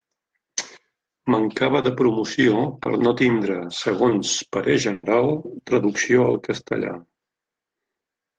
Mancava de promoció per no tindre, segons parer general, traducció al castellà.